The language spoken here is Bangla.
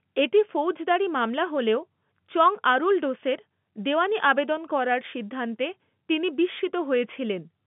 এটি ফৌজদারি মামলা হলেও চঙ আরুলডোসের, দেওয়ানি আবেদন করার সিদ্ধান্তে তিনি বিস্মিত হয়েছিলেন।